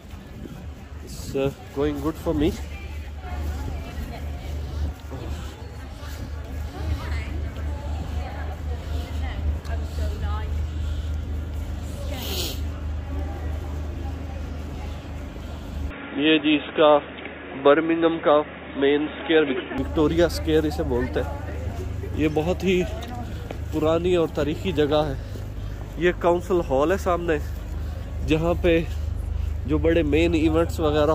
it's going good for me ये जी इसका बर्मिंगम का मेन स्केयर विक्टोरिया स्केयर इसे बोलते हैं ये बहुत ही पुरानी और तारीखी जगह है ये काउंसिल हॉल है सामने जहाँ पे जो बड़े मेन इवेंट्स वगैरह